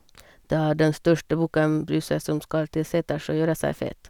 Det er den største bukken Bruse, som skal til seters og gjøre seg fet.